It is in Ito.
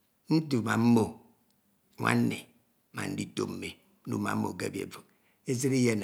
ndu ma mmo nwam mmi ma ndito mmi ndu ma mmo ke ebi efik esid iyenem